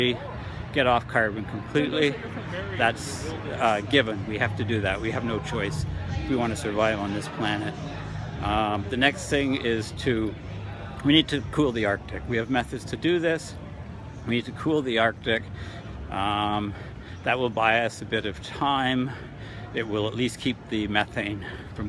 get off carbon completely. That's uh, given. We have to do that. We have no choice we want to survive on this planet. Um, the next thing is to, we need to cool the Arctic. We have methods to do this. We need to cool the Arctic. Um, that will buy us a bit of time. It will at least keep the methane from